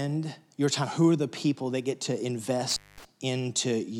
your time. Who are the people that get to invest into you?